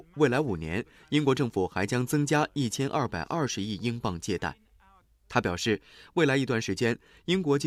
未来五年，英国政府还将增加一千二百二十亿英镑借贷。他表示，未来一段时间，英国经